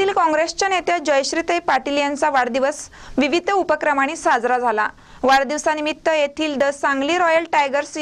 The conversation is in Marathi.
काँग्रेसच्या नेत्या जयश्रीताई पाटील यांचा वाढदिवस विविध उपक्रमाने साजरा झाला वाढदिवसानिमित्त येथील द सांगली रॉयल टायगर्स